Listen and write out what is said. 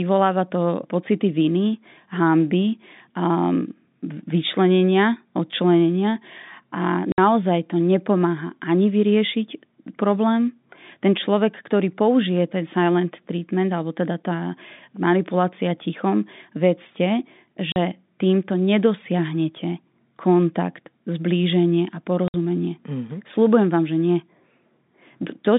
vyvoláva to pocity viny, hamby, um, vyčlenenia, odčlenenia a naozaj to nepomáha ani vyriešiť problém. Ten človek, ktorý použije ten silent treatment, alebo teda tá manipulácia tichom, vedzte, že týmto nedosiahnete kontakt, zblíženie a porozumenie. Mm-hmm. Sľubujem vám, že nie. To,